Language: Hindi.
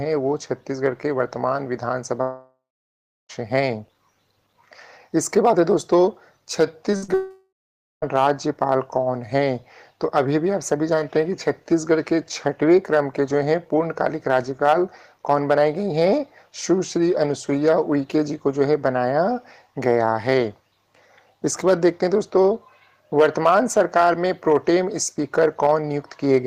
हैं वो छत्तीसगढ़ के वर्तमान विधानसभा हैं इसके बाद है दोस्तों छत्तीसगढ़ राज्यपाल कौन हैं तो अभी भी आप सभी जानते हैं कि छत्तीसगढ़ के छठवें क्रम के जो हैं पूर्णकालिक राज्यपाल कौन बनाई गई हैं सुश्री अनुसुईया उइके जी को जो है बनाया गया है इसके बाद देखते हैं दोस्तों वर्तमान सरकार में प्रोटेम स्पीकर कौन नियुक्त किए